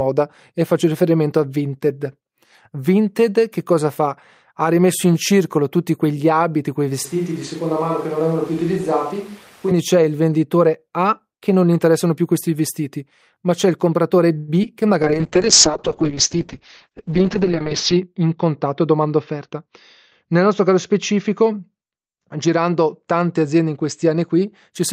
moda e faccio riferimento a Vinted. Vinted che cosa fa? ha rimesso in circolo tutti quegli abiti, quei vestiti di seconda mano che non vengono più utilizzati, quindi c'è il venditore A che non gli interessano più questi vestiti, ma c'è il compratore B che magari è interessato a quei vestiti. Vinted li ha messi in contatto domanda offerta. Nel nostro caso specifico girando tante aziende in questi anni qui, ci